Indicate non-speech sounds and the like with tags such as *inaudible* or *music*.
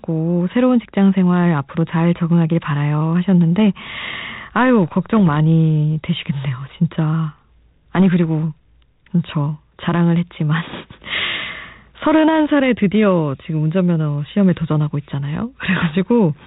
하고 새로운 직장 생활 앞으로 잘 적응하길 바라요 하셨는데 아유 걱정 많이 되시겠네요 진짜 아니 그리고 저 자랑을 했지만 3 1 살에 드디어 지금 운전면허 시험에 도전하고 있잖아요. *laughs* 그래가지고